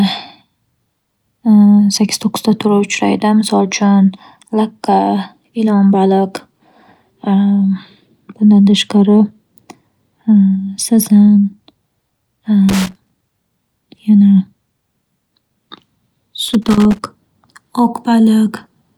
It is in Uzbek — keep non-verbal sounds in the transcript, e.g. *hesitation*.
*hesitation* sakkiz-to'qqizta turi uchraydi. Misol uchun, laqqa, ilon baliq, *hesitation* bundan tashqari, *hesitation* sazan, *hesitation* yana sudoq, oq baliq,